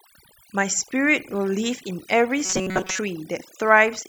my spirit will live in every single tree that thrives